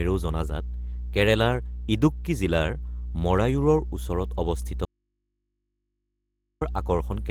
নামেৰেও জনাজাত কেৰেলাৰ ইডুক্কি জিলাৰ মৰায়ুৰৰ ওচৰত অৱস্থিত আকৰ্ষণ